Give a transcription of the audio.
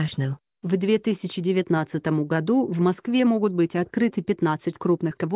в 2019 году в Москве могут быть открыты 15 крупных